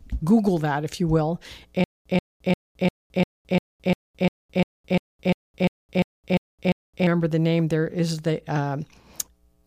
Google that, if you will. And remember the name. There is the um,